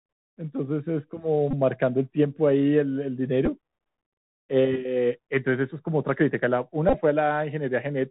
Entonces es como marcando el tiempo ahí, el, el dinero. Eh, entonces eso es como otra crítica. La, una fue la ingeniería genética